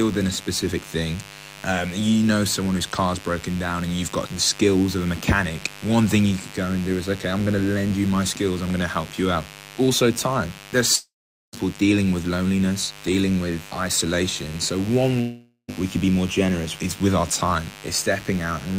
in a specific thing, um, you know someone whose car's broken down and you've got the skills of a mechanic, one thing you could go and do is, okay, I'm going to lend you my skills. I'm going to help you out also time. There's so people dealing with loneliness, dealing with isolation. So one we could be more generous is with our time, is stepping out and